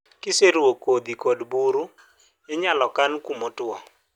kiseruo kothi kod buru, inyalo kan gi kuma otuo